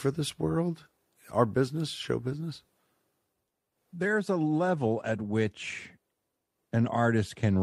for this world? Our business, show business? There's a level at which an artist can